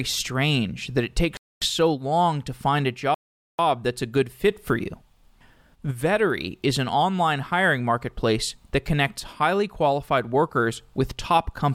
strange that it takes so long to find a job that's a good fit for you. Vettery is an online hiring marketplace that connects highly qualified workers with top